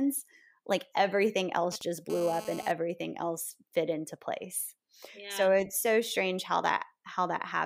like everything else just blew up and everything else fit into place. So it's so strange how that how that